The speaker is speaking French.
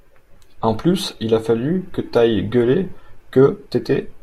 En plus il a fallu que t’ailles gueuler que t’étais